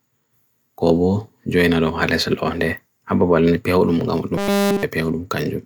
ko bo join adum hale salwande. Ababa alene piaulum mga mudumidim de piaulum kanjum.